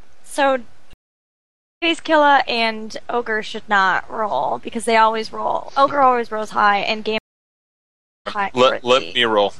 So Face Killa and Ogre should not roll because they always roll. Ogre always rolls high, and Game okay. high. Let, let me roll.